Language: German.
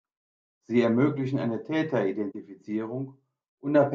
Sie ermöglichen eine Täteridentifizierung unabhängig